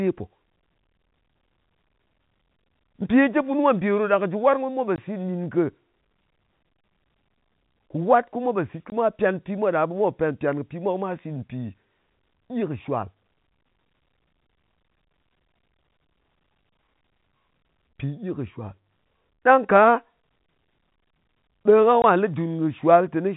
lēpò. Mpì ye jep funu mwa, mbì ròt-ròt ɗa kɨ jɨ warng, ko mwa pò sit nɗìn kɨ wat, ko mwa pyan pi mwa ɗa, ɓe mwa pyān-pyàn kɨ pi mwa ko mwa sit mpì gyi kɨ shuwal. Mpì gyi kɨ shuwal. Ɗang ka ɓe rang ɗa lɨ dun kɨ shuwal teni